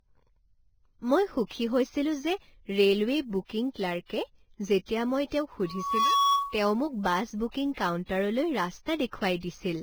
মই সুখী হৈছিলোঁ যে ৰে'লৱে' বুকিং ক্লাৰ্কে যেতিয়া মই তেওঁক সুধিছিলো তেওঁ মোক বাছ বুকিং কাউণ্টাৰলৈ ৰাস্তা দেখুৱাই দিছিল।